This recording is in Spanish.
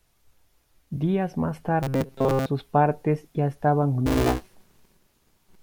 Días más tarde todas sus partes ya estaban unidas.